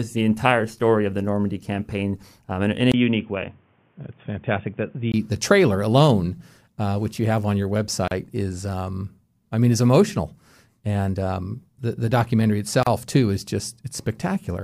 the entire story of the Normandy campaign um, in, in, a unique way. That's fantastic. The, the, the trailer alone, uh, which you have on your website, is, um, I mean, is emotional. And um, the, the documentary itself, too, is just, it's spectacular.